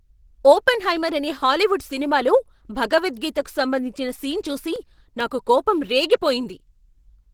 "Oppenheimer" అనే Hollywood సినిమాలో భగవద్గీతకు సంబంధించిన సీన్ చూసి నాకు కోపం రేగిపోయింది.